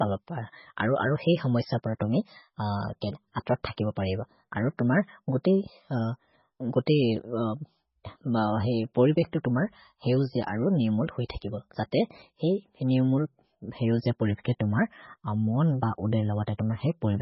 पब्ल प। अरो अरो हेइ होमोएस पर तुमि अत्र थकि ब परेब। अरो तुमि गोतेइ पोरिपेक्तु तुमि हेउजे अरो नेउमोल् होइ थकि ब। जते हेइ नेउमोल् हेउजे पोरिपेके तुमि अमोन् ब ओदेल बत। तुमि हेइ